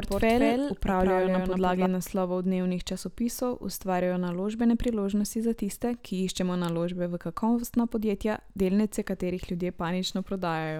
portfelj upravljajo na podlagi naslovov dnevnih časopisov, ustvarjajo naložbene priložnosti za tiste, ki iščemo naložbe v kakovostna podjetja, delnice katerih ljudje panično prodajajo.